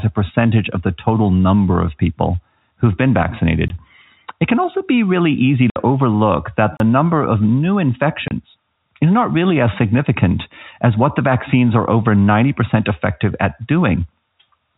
a percentage of the total number of people who've been vaccinated. It can also be really easy to overlook that the number of new infections is not really as significant as what the vaccines are over 90% effective at doing,